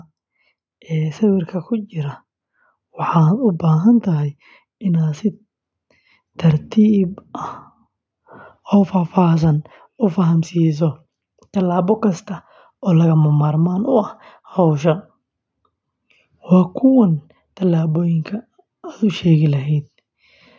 ee sawirka ku jira, waxaad u baahan tahay inaad si tartiib ah oo faahfaahsan u fahamsiiso talaabo kasta oo lagama maarmaan u ah hawsha. Waa kuwan talaabooyinka aad u sheegi lahayd: